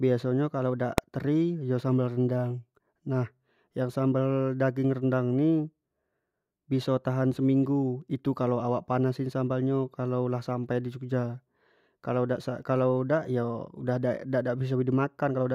biaso nyo kalau dak teri iyo sambal rendang, nah yang sambal daging rendang ni biso tahan seminggu tu kalau awak panasin sambal nyo kalau lah sampai di jogja, kalau dak yo dak biso di makan kalau dak